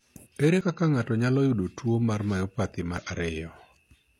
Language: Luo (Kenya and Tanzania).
Ere kaka ng'ato nyalo yudo tuo mar myopathy mar 2?